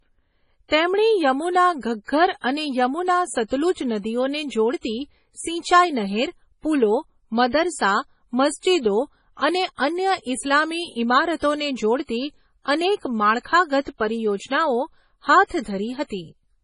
તેમણે યમુના ઘગ્ગર અને યમુના સતલુજ નદીઓને જોડતી સિંચાઈ નહેર, પુલો, મદરસા, મસ્જિદો અને અન્ય ઇસ્લામી ઇમારતોને જોડતી અનેક માળખાગત પરિયોજનાઓ હાથ ધરી હતી.